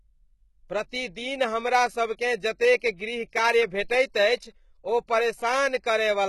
प्रतिदिन हमरासभकेँ जतेक गृहकार्य भेटैत अछि ओ परेशान कर